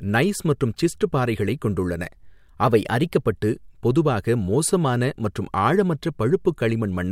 nice மற்றும் schist பாறைகளைக் கொண்டுள்ளன, அவை அரிக்கப்பட்டு பொதுவாக மோசமான மற்றும் ஆழமற்ற பழுப்பு களிமண் மண்ணை